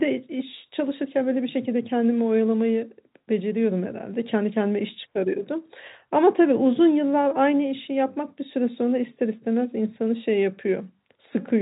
de iş çalışırken böyle bir şekilde kendimi oyalamayı beceriyorum herhalde. Kendi kendime iş çıkarıyordum. Ama tabii uzun yıllar aynı işi yapmak bir süre sonra ister istemez insanı şey yapıyor. Sıkıyor.